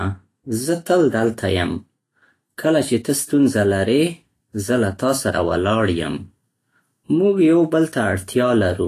زه تل دلته یم. کله چې ته ستونزه لرې، زه له تاسره ولاړ یم. موږ یو بل ته اړتیا لرو،